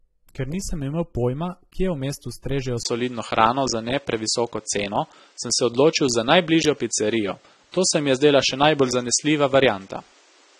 Ker nisem imel pojma, kje v mestu strežejo solidno hrano za ne previsoko ceno, sem se odločil za najbližjo picerijo, to se mi je zdela še najbolj zanesljiva varianta.